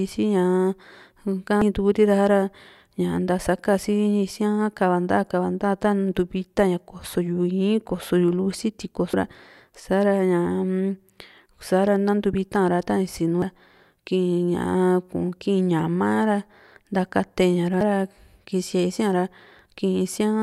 ntisi ñaa ka sii´n tuuri sa´rab ñaa ntasaka si isía ha kava nta´a kava nta´a na ntuu vita ña koso yu ii´n, koso yu lu siti ra sa´ra ña sa´ra na ntuu vita ñara tani sinu kii ña ku´n kii´n yama ntakateña ra sa´ra kisia sia ra kii isíaa